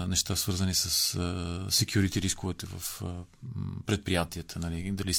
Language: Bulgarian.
неща свързани с а, security рисковете в а, предприятията, нали, дали